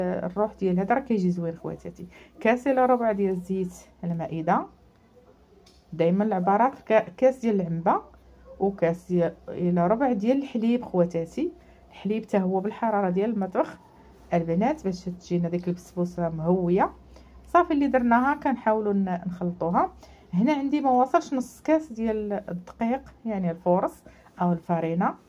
الروح ديال هاد راه كيجي زوين خواتاتي كاس الا ربع ديال الزيت المائده دائما العبارات كاس ديال العنبه وكاس الى ربع ديال الحليب خواتاتي الحليب حتى هو بالحراره ديال المطبخ البنات باش تجينا ديك البسبوسه مهويه صافي اللي درناها كنحاولوا نخلطوها هنا عندي ما وصلش نص كاس ديال الدقيق يعني الفورص او الفارينه